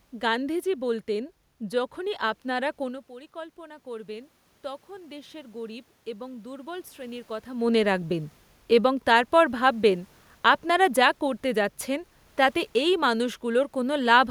গান্ধীজী বলতেন, যখনই আপনারা কোনও পরিকল্পনা করবেন, তখন দেশের গরীব এবং দুর্বল শ্রেণির কথা মনে রাখবেন এবং তারপর ভাববেন, আপনারা যা করতে যাচ্ছেন, তাতে এই মানুষগুলোর কোনও লাভ